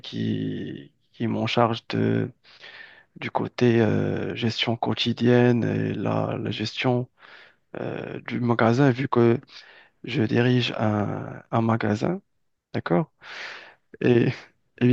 qui, qui m'en charge du côté euh, gestion quotidienne et la, la gestion euh, du magasin, vu que je dirige un, un magasin, d'accord? Et, et